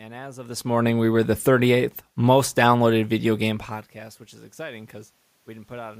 And as of this morning, we were the 38th most downloaded video game podcast, which is exciting because we didn't put out an